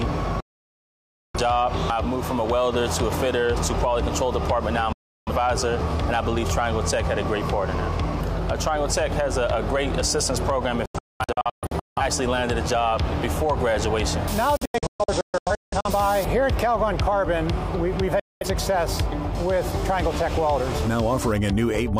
job. I've moved from a welder to a fitter to quality control department. Now I'm supervisor, and I believe Triangle Tech had a great part in that. Uh, Triangle Tech has a, a, great assistance program in finding jobs. I'm actually landed a job before graduation. Nowadays, welders are hard to come by. Here at Calgon Carbon, we, we've had success with Triangle Tech welders. Now offering a new eight-month